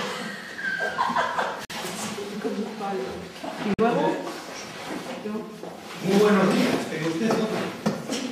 Y luego. yo. Muy buenos días, usted.